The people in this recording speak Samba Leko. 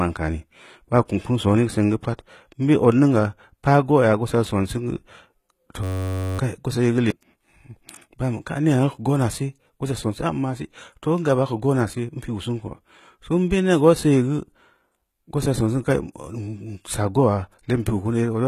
man kani, baa kum kin sooni seng geu pad, n be’ odningna paa go’ yaa gosa son sin geu too, kai gosa yoo geu lee? Ban bu kai neegu go’na see, gosa sonse kai n ma’kansi, too, n gaba geu go’ naase, n pi’u sinko, soo n be’ nee go’ seei geu gosa sonsi geu hur n saa go’ula lebm pi’u kunu, le’